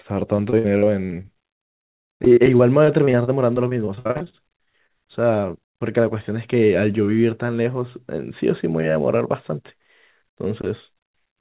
gastar tanto dinero en... E, e igual me voy a terminar demorando lo mismo, ¿sabes? O sea, porque la cuestión es que al yo vivir tan lejos, eh, sí o sí me voy a demorar bastante. Entonces,